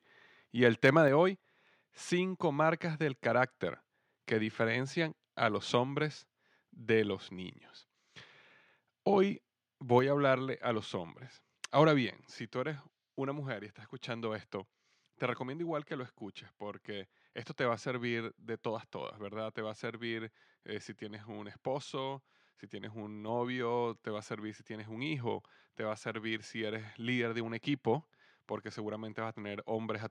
Y el tema de hoy, cinco marcas del carácter que diferencian a los hombres de los niños. Hoy voy a hablarle a los hombres. Ahora bien, si tú eres una mujer y estás escuchando esto, te recomiendo igual que lo escuches porque esto te va a servir de todas, todas, ¿verdad? Te va a servir eh, si tienes un esposo, si tienes un novio, te va a servir si tienes un hijo, te va a servir si eres líder de un equipo, porque seguramente vas a tener hombres a